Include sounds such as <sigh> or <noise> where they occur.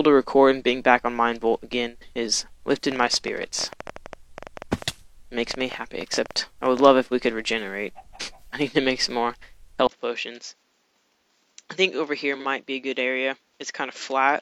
to record and being back on MineVolt again is lifting my spirits. Makes me happy, except I would love if we could regenerate. <laughs> I need to make some more health potions. I think over here might be a good area. It's kind of flat,